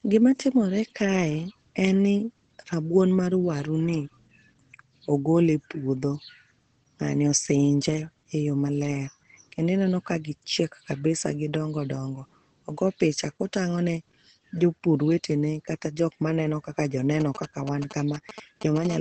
Gima timore kae en ni rabuon mar waruni ogole epuodho. Ng'ani osinje eyoo maler. Kendo ineno ka gi chiek kabisa gidongo dongo .Ogo picha kotang'one jopur wetene kata jok maneno kaka joneno kaka wan kama. Joma nyalo